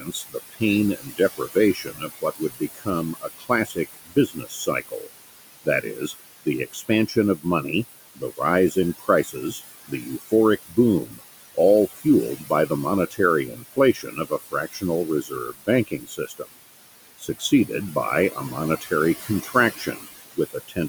the pain and deprivation of what would become a classic business cycle that is, the expansion of money, the rise in prices, the euphoric boom, all fueled by the monetary inflation of a fractional reserve banking system, succeeded by a monetary contraction with attendant